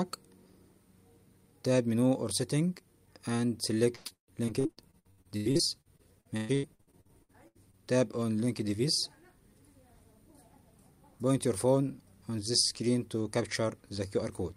تاب منو اور سيتنج اند سيلكت لينكد ديفيس ماشي Tap on link device. Point your phone on this screen to capture the QR code.